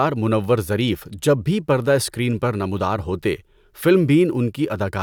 منور ظریف جب بھی پردہ اسکرین پر نمودار ہوتے فلم بین ان کی اداکاری